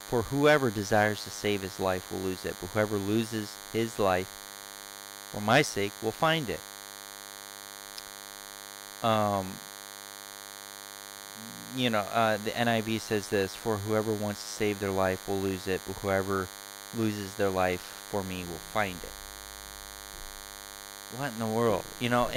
for whoever desires to save his life will lose it, but whoever loses his life for my sake will find it. Um, you know, uh, the NIV says this for whoever wants to save their life will lose it, but whoever loses their life for me will find it. What in the world? You know,